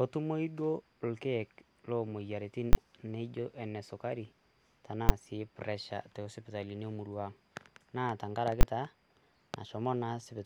ketumoi duo orkiek lo moyiarritin nijo enesukari anaa sii pressure tee sipitalini emurruaang' naa teng'araki taa nashomo naa